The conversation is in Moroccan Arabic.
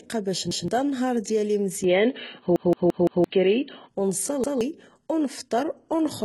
باش نبدا النهار ديالي مزيان هو نفيق بكري أو نصلي أو نفطر أو